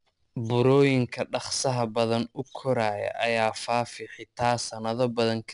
Burooyinka dhaqsaha badan u koraya ayaa faafi xitaa sanado badan